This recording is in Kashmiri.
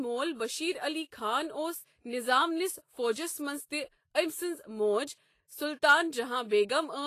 مول بشیر علی خان اوس نظام نِس فوجَس منٛز تہٕ أمۍ سٕنٛز موج سلطان جہاں بیگم